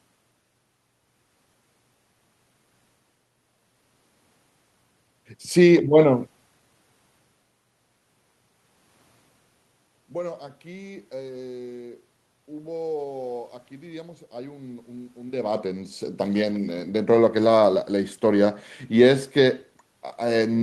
Sí, bueno, Bueno, aquí eh, hubo, aquí diríamos, hay un, un- un debate en se- también eh, dentro de lo que es la, la- la historia, y es que eh,